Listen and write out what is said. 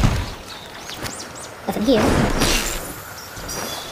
Nothing here.